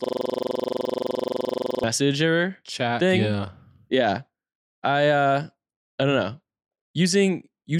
messenger chat thing. Yeah, yeah. I uh, I don't know. Using